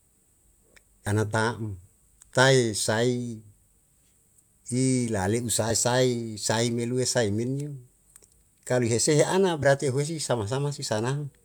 e ana tam tae sai i lale'u sae sai sai me lue sae me nuo kalu he se'e ana berati huesi sama sama si sanang